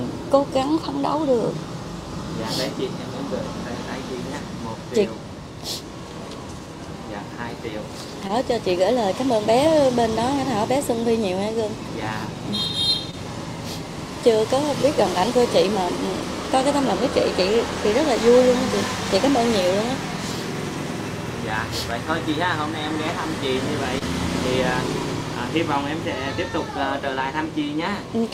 cố gắng phấn đấu được dạ đấy chị em muốn gửi tới ai chị nhé một triệu chị... dạ hai triệu thảo cho chị gửi lời cảm ơn bé bên đó thảo bé xuân vi nhiều hay gương dạ chưa có biết gần ảnh của chị mà ừ, có cái tấm lòng của chị chị thì rất là vui luôn chị chị cảm ơn nhiều luôn á dạ vậy thôi chị ha hôm nay em ghé thăm chị như vậy thì à, à hy vọng em sẽ tiếp tục uh, trở lại thăm chị nhé ừ,